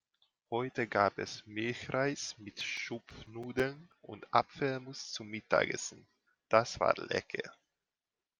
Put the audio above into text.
Heute gab es Milchreis mit Schupfnudeln und Apfelmus zum Mittagessen. Das war lecker.